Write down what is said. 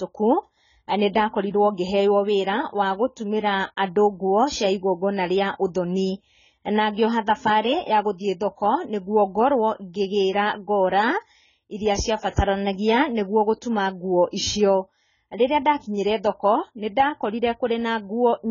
mũhetũku nĩndakorirwo ngĩheo wĩra wa gũtumĩra andũ nguo cia igongona rĩa ũthoni na ngĩoha thabarĩ ya gũthiĩ thoko nĩguo ngorwo ngĩgĩra ngora iria ciabataranagia nĩguo gũtuma nguo icio. Rĩrĩa ndakinyire thoko, nĩndakorire kũrĩ na nguo